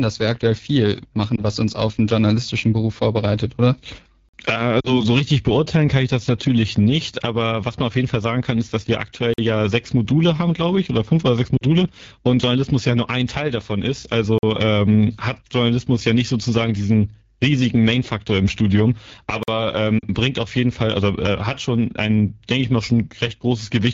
dass wir aktuell viel machen, was uns auf einen journalistischen Beruf vorbereitet, oder? Also so richtig beurteilen kann ich das natürlich nicht, aber was man auf jeden Fall sagen kann, ist, dass wir aktuell ja sechs Module haben, glaube ich, oder fünf oder sechs Module und Journalismus ja nur ein Teil davon ist. Also ähm, hat Journalismus ja nicht sozusagen diesen riesigen Main-Faktor im Studium, aber ähm, bringt auf jeden Fall, also äh, hat schon ein, denke ich mal, schon recht großes Gewicht